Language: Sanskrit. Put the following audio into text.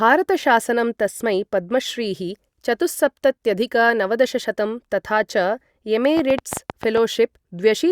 भारतशासनं तस्मै पद्मश्रीः चतुःसप्तत्यधिक नवदशशतं तथा च एमेरिट्स् फेलोशिप्